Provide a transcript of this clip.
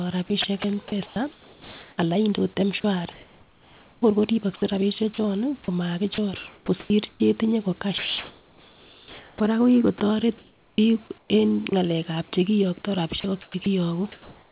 rabishek M'PESA Alan inde ot Mshwari ko kor koribokset rabishek chon komakichor kosir chetinye ko cash. Koraa ko kikotoret bik en ngalekab chekiyokto